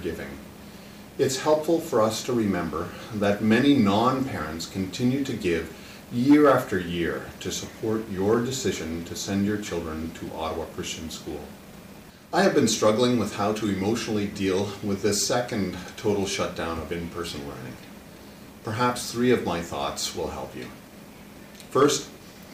giving. It's helpful for us to remember that many non-parents continue to give year after year to support your decision to send your children to Ottawa Christian School. I have been struggling with how to emotionally deal with this second total shutdown of in-person learning. Perhaps three of my thoughts will help you. First,